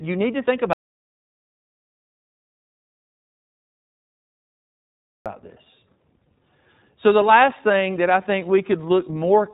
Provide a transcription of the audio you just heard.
You need to think about about this. So, the last thing that I think we could look more